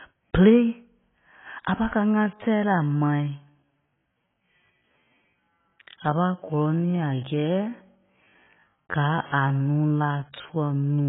berei a pâi ká ŋá tɛ́i la mai ka pâi gɔ́lɔŋ ni a gɛ́ɛ gáa a núu láa tuɛ nuu.